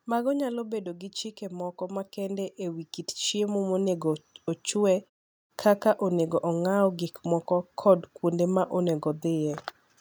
Mago nyalo bedo gi chike moko makende e wi kit chiemo monego ochwe, kaka onego ong'aw gik moko, kod kuonde ma onego odhiye.